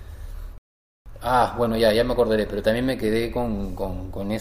Ah, bueno, ya, ya me acordaré, pero también me quedé con, con- con